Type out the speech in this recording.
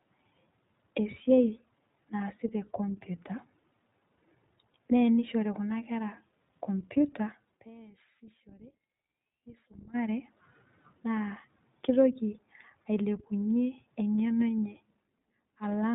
esiai naasi te computer naa tenishori kuna kera computer peesishore nisumare naa kitoki ailepunye engeno enye. alang'